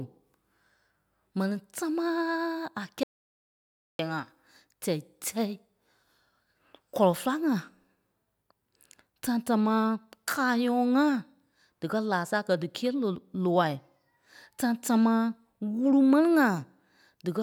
M̀ɛni támaaaaa a kɛ̂i tɛɛ ŋa tɛ̂i tɛi. Kɔlɔ féla ŋa, tãi támaa káayɔɔ ŋa, díkɛ laa sa kɛ̀ dí kîe ni loai. Tãi támaa wúlu mɛni ŋa díkɛ